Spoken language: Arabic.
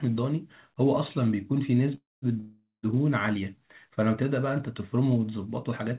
الضاني هو اصلا بيكون فيه نسبه دهون عاليه فلما تبدا بقى انت تفرمه وتظبطه وحاجات